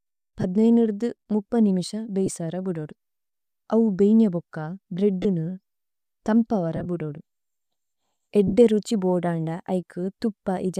പത്ഥു നിനര്ധു മുക്പ നിമിശ, ബേഇസര ബുദോദു। അവു ബേഇന ബോക, ബ്രേദ്ദുനു, തമ്പവര ബുദോദു। ഏദ്ദേ രുഛി ബോദന്ദ, ഐകു, തുപ്പ,